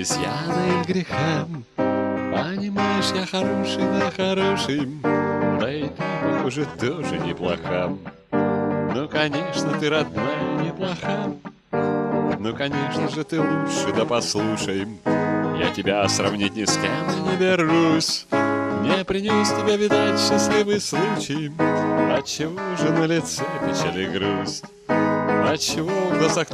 изъяна и греха. Понимаешь, я хороший, да хороший, да и ты, похоже, тоже неплоха. Ну, конечно, ты родная неплоха, ну, конечно же, ты лучше, да послушай, я тебя сравнить ни с кем не берусь. Мне принес тебя, видать, счастливый случай, отчего же на лице печаль и грусть. Отчего а в глазах